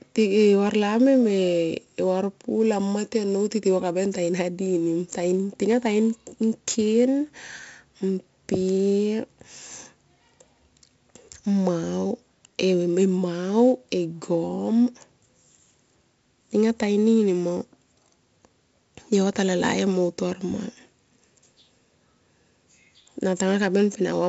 Ti e varlami me varpulo a mma ti a nnou ti va kaben ta inha di rim tinga ta in ngkin mpe e mao e gom tinga ta ini nima yovato lala io nim na ntanga kaben per na va